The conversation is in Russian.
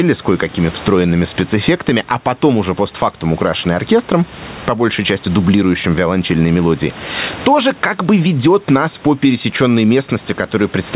с кое-какими встроенными спецэффектами, а потом уже постфактум украшенная оркестром, по большей части дублирующим виолончельные мелодии, тоже как бы ведет нас по пересеченной местности, которую